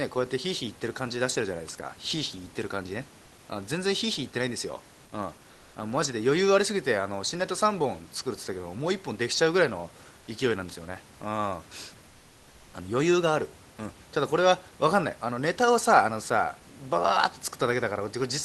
ね、こうやってヒーヒー言ってる感じ出してるじゃないですか。ヒーヒー言ってる感じね。あ全然ヒーヒー言ってないんですよ。うん。あマジで余裕ありすぎてあの新ネタ3本作るって言ったけどもう1本できちゃうぐらいの勢いなんですよねうんあの余裕があるうん、ただこれは分かんないあのネタをさあのさバーッと作っただけだからこれ実